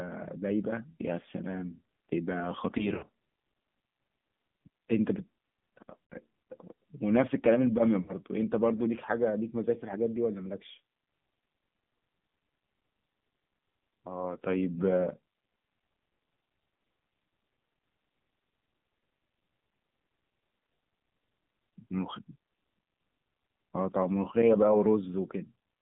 دايبة يا سلام تبقى خطيرة أنت بت... ونفس الكلام البامية برضو أنت برضو ليك حاجة ليك مزاج في الحاجات دي ولا مالكش؟ اه طيب آه، ملوخية اه طبعا ملوخية بقى ورز وكده